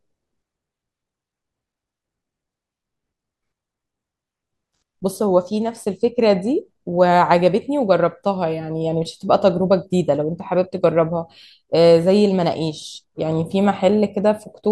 بص هو في نفس الفكرة دي وعجبتني وجربتها يعني يعني مش هتبقى تجربة جديدة لو انت حابب تجربها آه زي المناقيش يعني في محل كده في